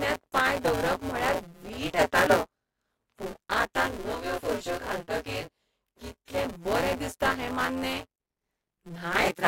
पांय दवरप म्हळ्यार वीट येतालो. पूण आतां नव्यो फरश्यो घालतकीर कितलें बरें दिसता हें मान्नें. न्हायत